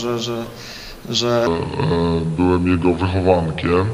że, że, że byłem jego wychowankiem.